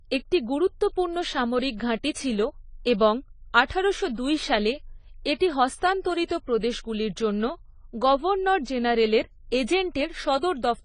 একটি গুরুত্বপূর্ণ সামরিক ঘাঁটি ছিল এবং আঠারোশো দুই সালে এটি হস্তান্তরিত প্রদেশগুলির জন্য গভর্নর জেনারেলের এজেন্টের সদর